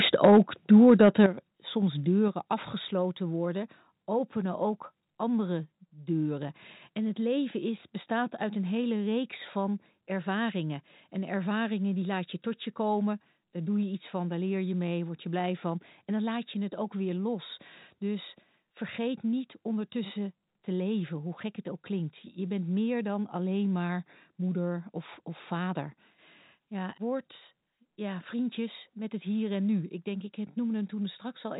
ook doordat er soms deuren afgesloten worden, openen ook andere deuren. En het leven is, bestaat uit een hele reeks van ervaringen. En ervaringen die laat je tot je komen. Daar doe je iets van, daar leer je mee, word je blij van. En dan laat je het ook weer los. Dus vergeet niet ondertussen te leven, hoe gek het ook klinkt. Je bent meer dan alleen maar moeder of, of vader. Ja, wordt ja, vriendjes met het hier en nu. Ik denk, ik noemde hem toen straks al